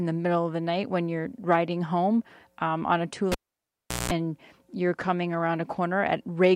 the middle of the night when you're riding home um, on a two and you're coming around a corner at regular